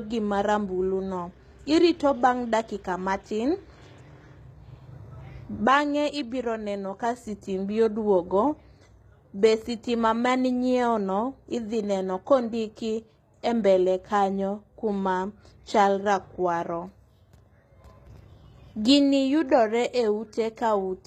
gima rambulu no .Irito bang' dakika matin bang'e ibiro neno ka sitimbi oduogo. Be sitima mani nyiewo no idhi neno kondiki e mbele kanyo kuma chal rakwaro . Gini yudore e ute ka ute